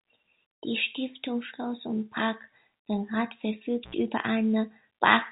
Die "Stiftung Schloss und Park Benrath" verfügt über eine